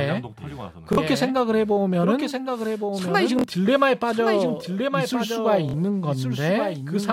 대장동 터지고 나서는 예. 예. 그렇게 생각을 해보면은 상당히 지금 딜레마에 빠져 있을 수가 있는 건데 그